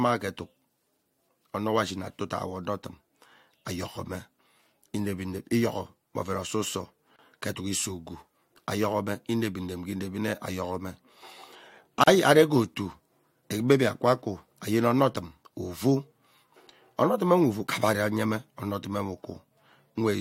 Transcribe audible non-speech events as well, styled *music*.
gee eduk ono wee ashini eta udaiwo ododum ayoghome inevi inep iyoghoho mme oven ususo ke eduk ese ugwu ayoghome ivevi inep ke eduk we inevi mme ayoghome *noise* ayari gee otuo gbeni akwa kwu eyen onodum uvuu, onodumwe uvuu ghabara anyeme onoduniwe ukwu mme